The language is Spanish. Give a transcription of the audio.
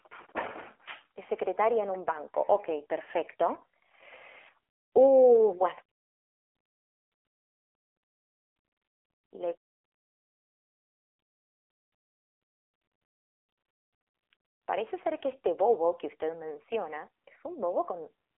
Es secretaria en un banco. Ok, perfecto. Uh, bueno, le parece ser que este bobo que usted menciona es un bobo con